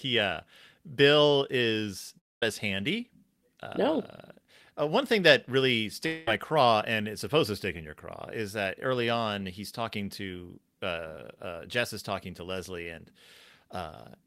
He, uh, Bill is as handy. Uh, no. Uh, one thing that really sticks my craw and is supposed to stick in your craw is that early on he's talking to uh, uh Jess is talking to Leslie and uh,